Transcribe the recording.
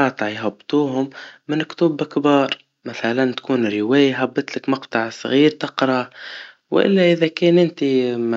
يهبطوهم, من كتب كبار, مثلاً تكون الرواية هبت لك مقطع صغير تقراه, وإلا إذا كان انت ما